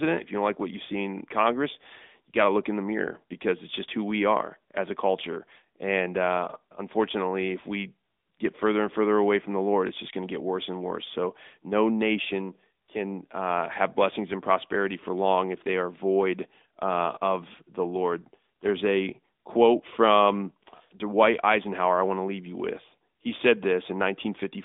if you don't like what you see in Congress, you got to look in the mirror because it's just who we are as a culture. And uh, unfortunately, if we get further and further away from the Lord, it's just going to get worse and worse. So, no nation can uh, have blessings and prosperity for long if they are void uh, of the Lord. There's a quote from Dwight Eisenhower I want to leave you with. He said this in 1955.